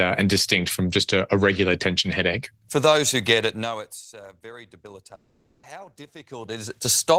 uh, and distinct from just a, a, regular tension headache. For those who get it, know it's uh, very debilitating. How difficult is it to stop